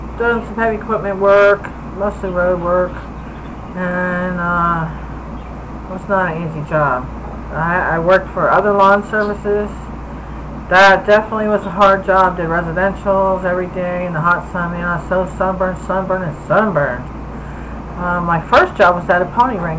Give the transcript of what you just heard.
done some heavy equipment work, mostly road work, and uh, it was not an easy job. I, I worked for other lawn services. That definitely was a hard job. Did residentials every day in the hot sun. You know, so sunburned, sunburned, and sunburned. Uh, my first job was at a pony ring.